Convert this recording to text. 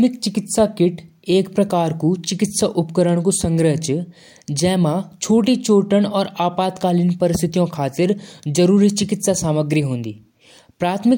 जीन्स क छोटी जेब घड़ी रखण क लिए डिज़ाइन होलु। पुराना जमाना म जेब घड़ी पॉकेट वॉच राखण क रिवाज होलु। आजकल